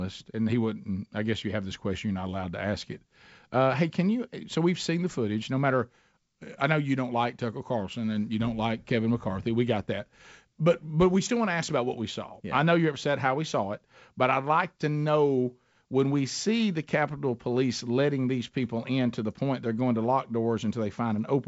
and he wouldn't. I guess you have this question; you're not allowed to ask it. Uh, hey, can you? So we've seen the footage. No matter, I know you don't like Tucker Carlson and you don't like Kevin McCarthy. We got that, but but we still want to ask about what we saw. Yeah. I know you're upset how we saw it, but I'd like to know when we see the Capitol Police letting these people in to the point they're going to lock doors until they find an open